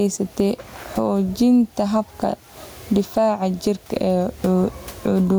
geysataa xoojinta habka difaaca jirka ee